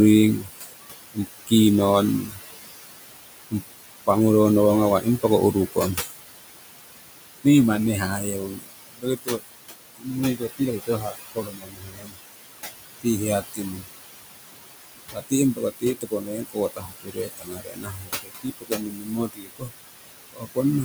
ngung kinnonnong ong pamuro nowo ngawah impako uurukong ningii manni hayeungee nui ko tii roki tiwo kokorumo nuhene tii hiya timung. Impa ko tii kotah ture tangake nahahere tii pokonii memory hoo ponna